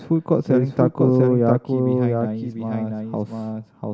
there is a food court selling Takoyaki behind Naima's